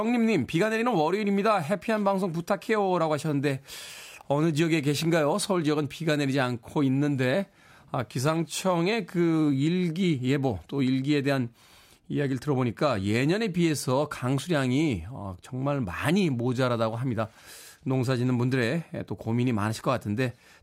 비가 내리는 월요일입니다. 해피한 방송 부탁해요. 라고 하셨는데, 어느 지역에 계신가요? 서울 지역은 비가 내리지 않고 있는데, 아, 기상청의 그 일기 예보, 또 일기에 대한 이야기를 들어보니까 예년에 비해서 강수량이 어, 정말 많이 모자라다고 합니다. 농사 짓는 분들의 또 고민이 많으실 것 같은데